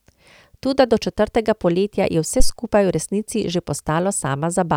Toda do četrtega poletja je vse skupaj v resnici že postalo samo